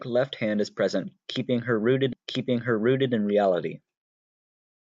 left hand is present, keeping her rooted in reality.